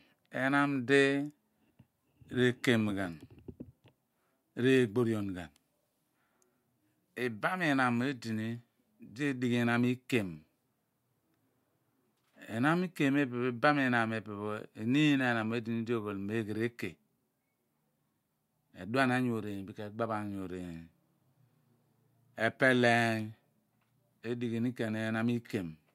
ihnam di re kem ghan reegborion ghan ibam ihnaan edini di odighi ehnan ikem enam ikem ipe pho ibam ihiam mo ipe pho eeniin ehnam edini do oghol mo eghe reke redha angu ooreeny bin ke dagh angu oroony epeleeny edighi ni ken ehnam ikem.